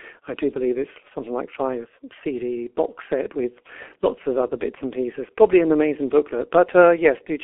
I do believe it's something like five CD box set with lots of other bits and pieces. Probably an amazing booklet. But uh, yes, do